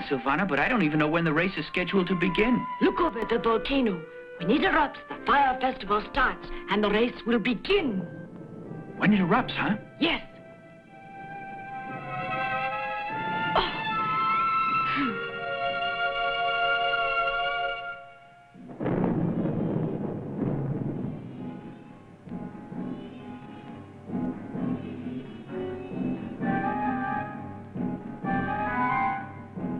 Silvana, but I don't even know when the race is scheduled to begin. Look over at the volcano. When it erupts, the fire festival starts, and the race will begin. When it erupts, huh? Yes.